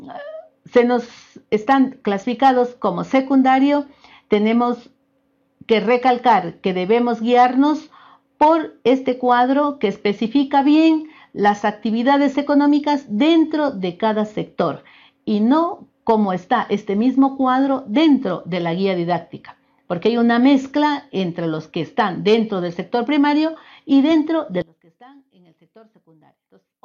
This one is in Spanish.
se nos están clasificados como secundario. Tenemos que recalcar que debemos guiarnos por este cuadro que especifica bien las actividades económicas dentro de cada sector y no como está este mismo cuadro dentro de la guía didáctica, porque hay una mezcla entre los que están dentro del sector primario y dentro de los que están en el sector secundario. Entonces,